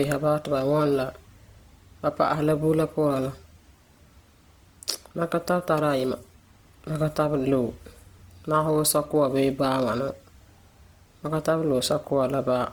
bisera ba ti la ŋwɔna la ba pa'asɛ la buuri la puan la mam ka tabelɛ tara ayima Mam ka tabelɛ loe Magesi wuu sakua bii baa ŋwana. mam ka tabelɛ loe sakua la baa.